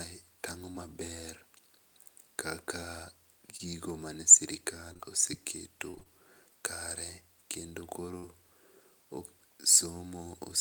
tang'o ma ber kaka gigo mane sirkal oseketo kare kendo kor somo